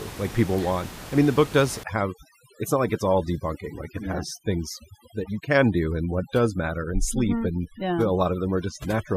Like people want, I mean, the book does have, it's not like it's all debunking, like it yeah. has things that you can do and what does matter and sleep mm-hmm. and yeah. a lot of them are just natural